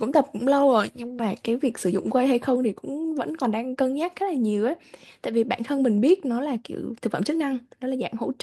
cũng tập cũng lâu rồi nhưng mà cái việc sử dụng whey hay không thì cũng vẫn còn đang cân nhắc khá là nhiều ấy. Tại vì bản thân mình biết nó là kiểu thực phẩm chức năng, nó là dạng hỗ